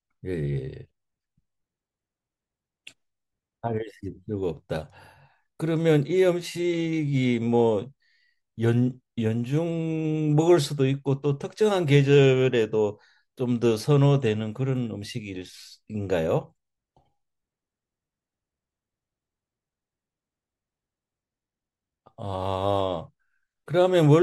예, 예. 아닐 수가 없다. 그러면 이 음식이 뭐 연, 연중 먹을 수도 있고 또 특정한 계절에도 좀 더 선호되는 그런 음식인가요? 아, 그러면